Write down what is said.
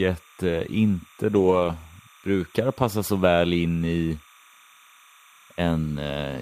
vilket eh, inte då brukar passa så väl in i en eh,